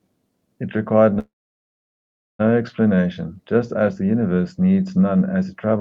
It required no explanation, just as the universe needs none as it travels